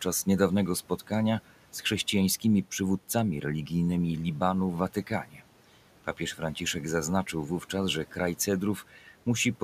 podczas niedawnego spotkania z chrześcijańskimi przywódcami religijnymi Libanu w Watykanie. Papież Franciszek zaznaczył wówczas, że kraj cedrów musi